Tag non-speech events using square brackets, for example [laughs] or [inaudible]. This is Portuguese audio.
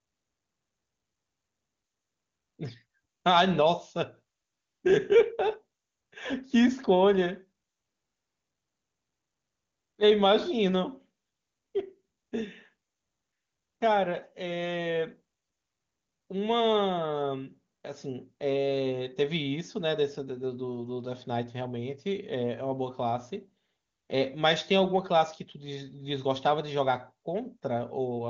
Ai, nossa. [laughs] Que escolha. Eu imagino. Cara, é uma assim, é, teve isso, né, desse, do, do, do Death Knight realmente, é, é uma boa classe. É, mas tem alguma classe que tu des- desgostava de jogar contra ou